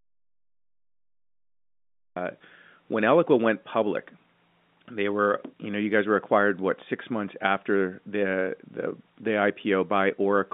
Uh, when Eloqua went public, they were, you know, you guys were acquired what six months after the the, the IPO by Oracle,